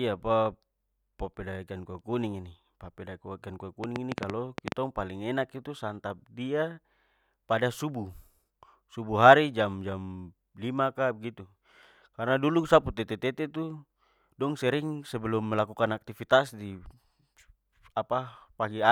apa papeda ikan kuah kuning ini. Papeda ikan kuah kuning ini kalo paling enak itu santap dia pada subuh. Subuh hari jam-jam lima ka begitu, karna dulu sa pu tete-tete tu, dong sering sebelum melakukan aktivitas di apa pagi